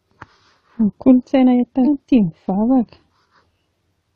Ny kolotsaina Etazonia tia mivavaka